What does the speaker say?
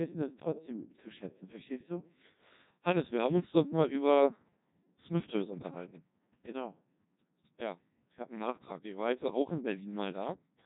wissen das trotzdem zu schätzen. Verstehst du? Hannes, wir haben uns doch mal über Smith Toys unterhalten. Genau. Ja, ich habe einen Nachtrag. Ich war jetzt auch in Berlin mal da.